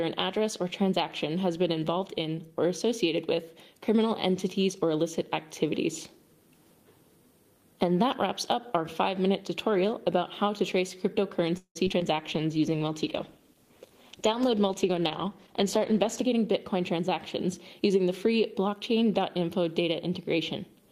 an address or transaction has been involved in or associated with criminal entities or illicit activities. And that wraps up our five minute tutorial about how to trace cryptocurrency transactions using Maltego. Download Maltego now and start investigating Bitcoin transactions using the free blockchain.info data integration